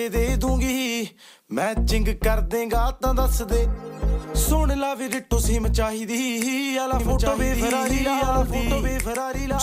ਦੇ ਦੂੰਗੀ ਮੈਂ ਚਿੰਗ ਕਰ ਦੇਗਾ ਤਾਂ ਦੱਸ ਦੇ ਸੁਣ ਲਾ ਵੀ ਵੀਰ ਟੁਸੀਮ ਚਾਹੀਦੀ ਆਲਾ ਫੋਟੋ ਵੀ ਫਰਾਰੀ ਲਾਲ ਦੀ